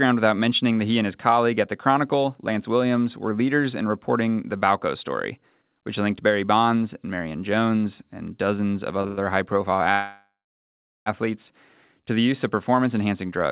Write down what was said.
without mentioning that he and his colleague at the Chronicle, Lance Williams, were leaders in reporting the Balco story, which linked Barry Bonds and Marion Jones and dozens of other high profile athletes to the use of performance enhancing